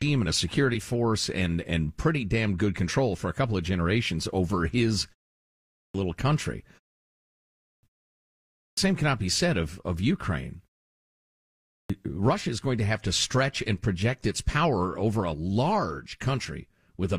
and a security force and and pretty damn good control for a couple of generations over his little country. same cannot be said of of Ukraine. I uh, uh, Russia is going to have to stretch and project its power over a large country with a